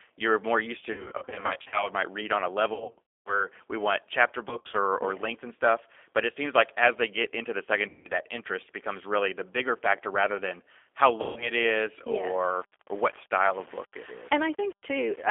you're more used to okay, my child might read on a level or yes. where we want chapter books or, or yes. length and stuff. But it seems like as they get into the secondary that interest becomes really the bigger factor rather than how long it is yes. or or what style of book it is. And I think too,